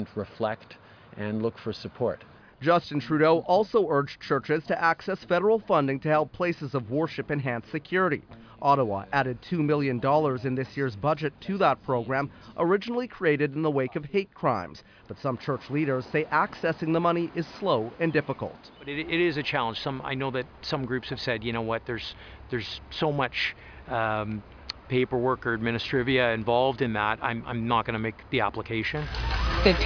reflect and look for support. Justin Trudeau also urged churches to access federal funding to help places of worship enhance security. Ottawa added $2 million in this year's budget to that program, originally created in the wake of hate crimes. But some church leaders say accessing the money is slow and difficult. But it, it is a challenge. Some I know that some groups have said, you know what, there's there's so much. Um, paperwork or administrivia involved in that, I'm, I'm not going to make the application. The